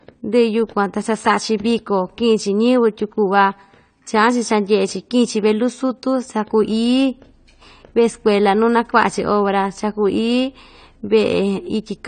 ndɨ'ɨ yukuan ta cha sa'a‑chi viko ki'in‑chi ñɨvɨ tyuku'va cha'an‑chi chandye'e‑chi ki'in‑chi velu sútu saku‑ií ve'e skuela nu naku'va‑chi obra chaku‑ií ve'e ityi